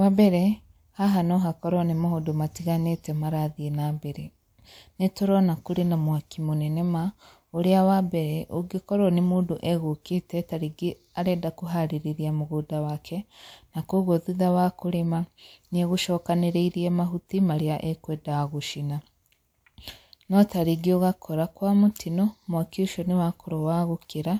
Wambere, haha no hakorwo nĩ maũndũ matiganĩte marathiĩ nambere, nĩ tũrona kũrĩ na mwaki mũnene ma, ũrĩa wambere ũngĩkorwo nĩ mũndũ egũkĩte ta rĩngĩ arenda kũharĩrĩria mũgũnda wake, na koguo thutha wa kũrĩma, nĩ egũcokanĩrĩirie mahuti marĩa ekwendaga gũcina, no ta rĩngĩ ũgakora kwa mũtino, mwaki ũcio nĩ wakorwo wa gũkĩra,